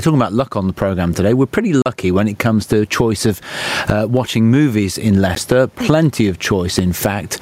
talking about luck on the programme today. We're pretty lucky when it comes to choice of uh, watching movies in Leicester. Plenty of choice, in fact.